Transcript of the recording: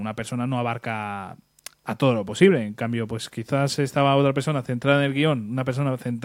una persona no abarca a todo lo posible. En cambio, pues quizás estaba otra persona centrada en el guión, una persona centrada